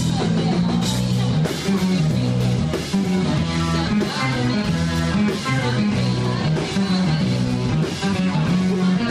Thank you.